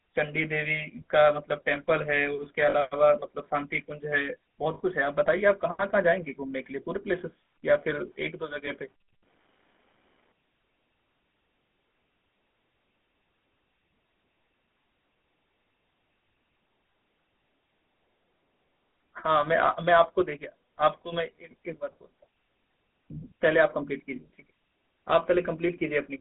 चंडी देवी का मतलब टेम्पल है उसके अलावा मतलब शांति कुंज है बहुत कुछ है आप बताइए आप कहाँ कहाँ जाएंगे घूमने के लिए पूरे प्लेसेस या फिर एक दो जगह पे हाँ मैं आ, मैं आपको देखिए आपको मैं एक, एक बात बोलता हूँ पहले आप कंप्लीट कीजिए ठीक है आप पहले कंप्लीट कीजिए अपनी